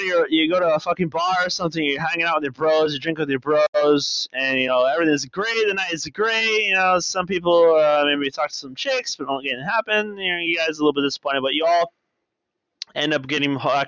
your you go to a fucking bar or something, you're hanging out with your bros, you're drinking with your bros, and you know, everything's great, the night is great, you know, some people uh, maybe talk to some chicks, but don't get it happen, you, know, you guys are a little bit disappointed, but you all end up getting back